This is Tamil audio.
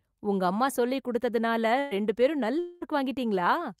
உங்கம்மா சொல்லிக் குடுத்ததுனால, ரெண்டு பேரும் நல்ல மார்க் வாங்கிட்டீங்களா...